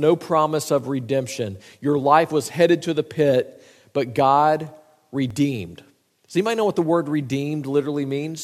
no promise of redemption. Your life was headed to the pit, but God redeemed. Does anybody know what the word redeemed literally means?